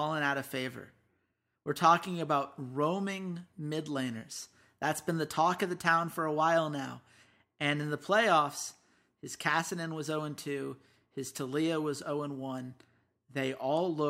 out of favor. We're talking about roaming mid laners. That's been the talk of the town for a while now. And in the playoffs, his Kassadin was 0 2, his Taliyah was 0 1. They all